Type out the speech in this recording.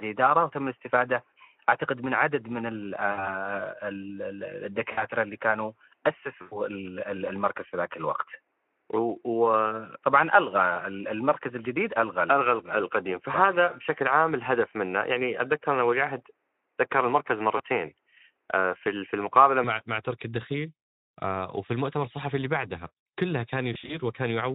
الاداره وتم الاستفادة أعتقد من عدد من آه، الدكاترة اللي كانوا أسسوا المركز في ذاك الوقت و... و... طبعا الغى المركز الجديد الغى الغى القديم فهذا صحيح. بشكل عام الهدف منه يعني اتذكر انا ولي عهد ذكر المركز مرتين آه، في في المقابله مع مع ترك الدخيل آه، وفي المؤتمر الصحفي اللي بعدها كلها كان يشير وكان يعول